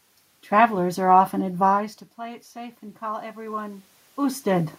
Travellers are often advised to play it safe and call everyone "usted".